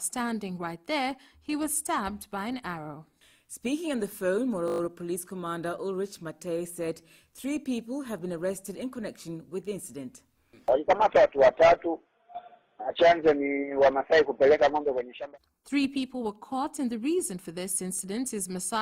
standing right there, he was stabbed by an arrow. Speaking on the phone, Morogoro Police Commander Ulrich Matei said three people have been arrested in connection with the incident. Three people were caught, and the reason for this incident is Masai